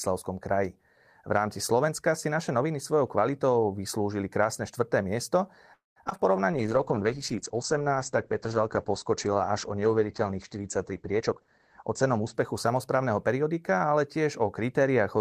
Bratislavskom kraji. V rámci Slovenska si naše noviny svojou kvalitou vyslúžili krásne štvrté miesto a v porovnaní s rokom 2018 tak Petržalka poskočila až o neuveriteľných 43 priečok – o cenom úspechu samozprávneho periodika, ale tiež o kritériách